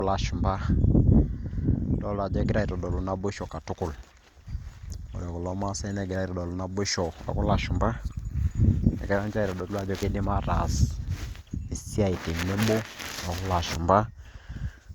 ashumpa. Idolta ajo egira aitodolu naboisho katukul. Ore kulo maasai negira aitodolu naboisho okulo ashumpa, negira nche aitodolu ajo kiidim ataas esiai tenebo okulo ashumpa.